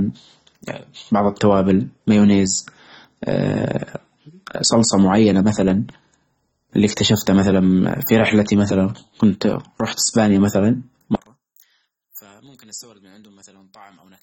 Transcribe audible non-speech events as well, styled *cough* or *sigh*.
بعظ التوابل مايونيز *hesitation* صلصة معينة مثلا اللي اكتشفته مثلا في رحلتي مثلا كنت رحت اسبانيا مثلا مرة فممكن استورد من عندهم مثلا طعم او نكهة